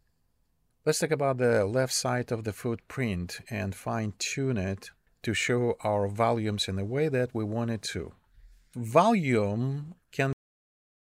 Let's talk about the left side of the footprint and fine tune it to show our volumes in the way that we want it to. Volume can calculated